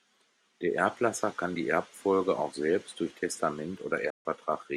Der Erblasser kann die Erbfolge auch selbst durch Testament oder Erbvertrag